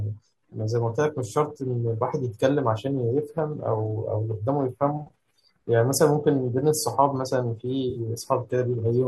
أنا زي ما قلت لك مش شرط إن الواحد يتكلم عشان يفهم أو أو اللي قدامه يفهمه يعني مثلا ممكن بين الصحاب مثلا في أصحاب كده بيبقى ليهم